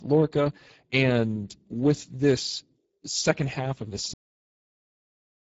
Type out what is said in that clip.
Lorca, and with this second half of the season,